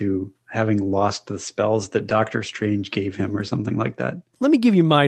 to having lost the spells that Doctor Strange gave him or something like that. Let me give you my